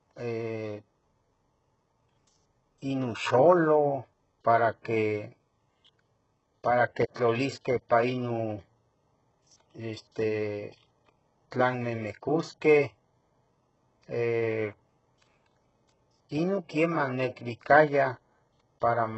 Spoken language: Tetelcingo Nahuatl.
eh, ino xoloh para que para quetlaisqueh ipa ino este tlanmemecusqueh, eh, ino quiema nicbicaya para ma